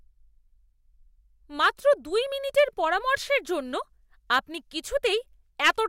মাত্র দুই মিনিটের পরামর্শের জন্য আপনি কিছুতেই এত